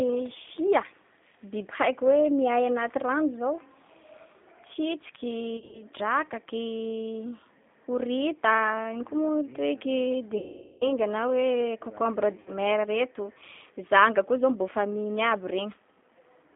fia, biby haiko hoe miay anaty rano zao: tsitsiky, drakaky, horita, ino koa moa tiky? na hoe concombre de mer reto, zanga koa zao mbô famille-ny aby regny.